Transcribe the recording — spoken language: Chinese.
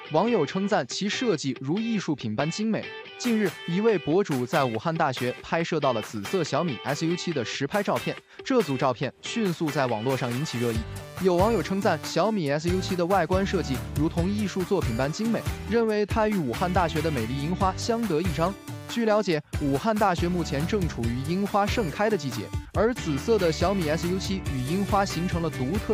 网友称赞其设计如艺术品般精美。近日，一位博主在武汉大学拍摄到了紫色小米 SU7 的实拍照片，这组照片迅速在网络上引起热议。有网友称赞小米 SU7 的外观设计如同艺术作品般精美，认为它与武汉大学的美丽樱花相得益彰。据了解，武汉大学目前正处于樱花盛开的季节，而紫色的小米 SU7 与樱花形成了独特